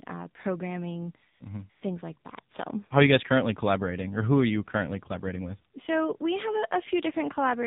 uh, programming, mm-hmm. things like that. So, how are you guys currently collaborating, or who are you currently collaborating with? So, we have a, a few different